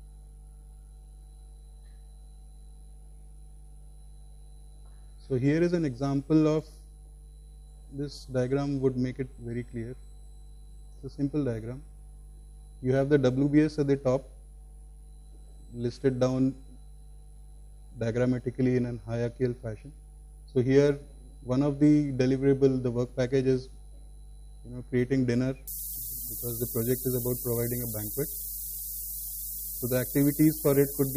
So here is an example of this diagram would make it very clear. It's a simple diagram. You have the WBS at the top listed down diagrammatically in an hierarchical fashion. So here one of the deliverable, the work package is you know creating dinner because the project is about providing a banquet. So the activities for it could